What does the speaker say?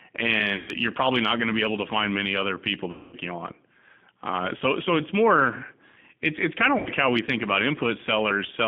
and you're probably not going to be able to find many other people you on. Uh, so so it's more, it's it's kind of like how we think about input sellers